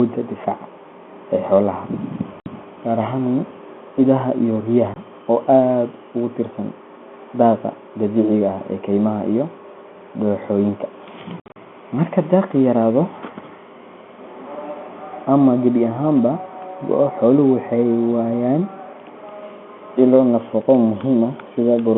awoodda difaaca ee xoolaha, gaar ahaan idaha iyo riyaha oo aad ugu tiirsan daaqa dabiiciga ah ee kaymaha iyo dooxooyinka. Marka daaqii yaraado ama gebi ahaanba go’o, xooluhu waxay waayaan ilo nafaqo muhiim u ah sida